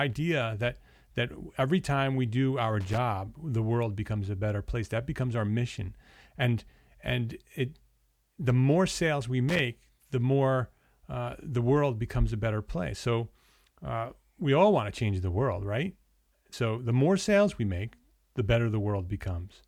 idea that, that every time we do our job, the world becomes a better place, that becomes our mission. And, and it, the more sales we make, the more uh, the world becomes a better place. So uh, we all want to change the world, right? So the more sales we make, the better the world becomes.